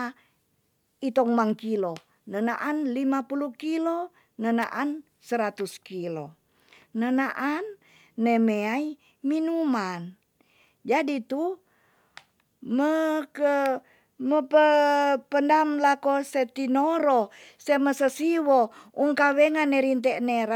itong mangkilo nenaan lima puluh kilo nenaan seratus kilo nenaan ne meai minuman jadi tu me ke me pe pendam lako setinoro sema sesiwo ung kawengan ne rinte nera